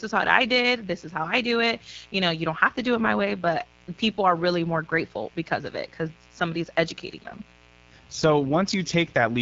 is how I did. This is how I do it. You know, you don't have to do it my way, but people are really more grateful because of it because somebody's educating them. So once you take that